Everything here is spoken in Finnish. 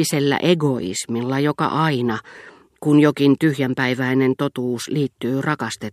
älyllisellä egoismilla, joka aina, kun jokin tyhjänpäiväinen totuus liittyy rakastettuumme,